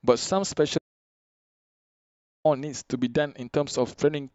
but some special more needs to be done in terms of training